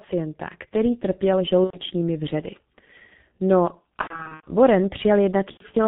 pacienta, který trpěl žaludečními vředy. No a Warren přijal 31-letého